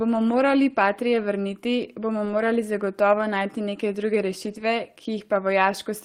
bomo morali patrie vrniti, bomo morali zagotovo najti neke druge rešitve, ki jih pa vojaško